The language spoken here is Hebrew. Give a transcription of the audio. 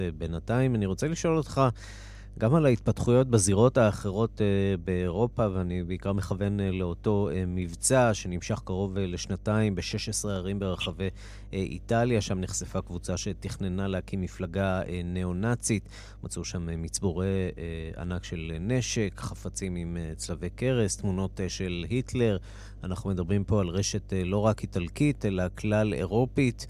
בינתיים. אני רוצה לשאול אותך, גם על ההתפתחויות בזירות האחרות אה, באירופה, ואני בעיקר מכוון אה, לאותו אה, מבצע שנמשך קרוב לשנתיים ב-16 ערים ברחבי איטליה, שם נחשפה קבוצה שתכננה להקים מפלגה ניאו-נאצית, מצאו שם מצבורי ענק של נשק, חפצים עם צלבי קרס, תמונות של היטלר. אנחנו מדברים פה על רשת לא רק איטלקית, אלא כלל אירופית.